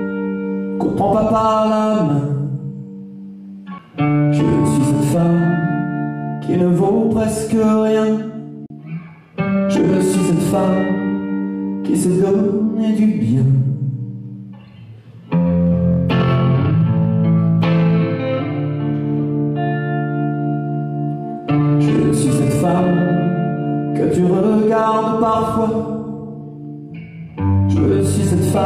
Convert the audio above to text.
femme qu'on prend pas par la main. Je suis cette femme qui ne vaut presque rien. Je suis cette femme qui se donne du bien. Je suis cette femme que tu regardes parfois. Je suis cette